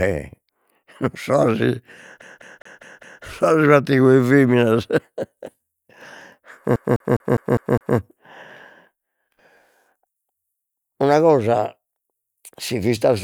e non so 'asi non so 'asi pratigu 'e feminas una cosa si fio istadu a